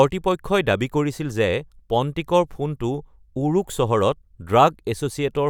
কৰ্তৃপক্ষই দাবী কৰিছিল যে পণ্টিকৰ ফোনটো ৱুৰুক চহৰত "ড্ৰাগ এছ'চিয়েট"ৰ